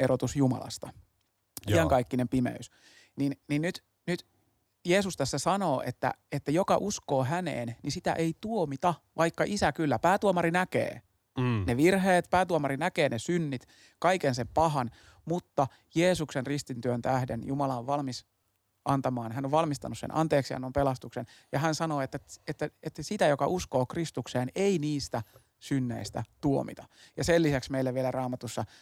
erotus Jumalasta. Joo. Iankaikkinen pimeys. Niin, niin nyt Jeesus tässä sanoo, että, että joka uskoo häneen, niin sitä ei tuomita, vaikka isä kyllä. Päätuomari näkee mm. ne virheet, päätuomari näkee ne synnit, kaiken sen pahan, mutta Jeesuksen ristintyön tähden Jumala on valmis antamaan. Hän on valmistanut sen anteeksi, hän on pelastuksen. Ja hän sanoo, että, että, että sitä, joka uskoo Kristukseen, ei niistä synneistä tuomita. Ja sen lisäksi meille vielä raamatussa